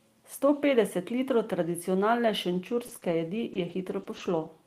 Sto petdeset litrov tradicionalne šenčurske jedi je hitro pošlo.